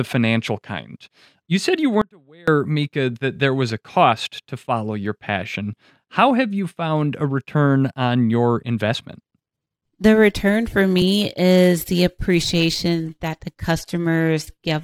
financial kind. You said you weren't aware, Mika, that there was a cost to follow your passion. How have you found a return on your investment? The return for me is the appreciation that the customers give